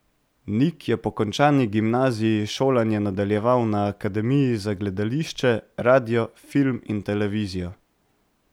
Nik je po končani gimnaziji šolanje nadaljeval na Akademiji za gledališče, radio, film in televizijo.